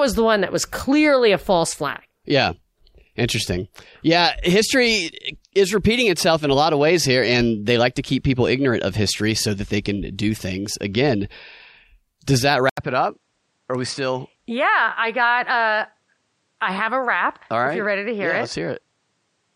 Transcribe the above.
was the one that was clearly a false flag. Yeah. Interesting. Yeah, history is repeating itself in a lot of ways here and they like to keep people ignorant of history so that they can do things again. Does that wrap it up? Are we still Yeah, I got uh I have a rap. All right. If you're ready to hear yeah, it. Let's hear it.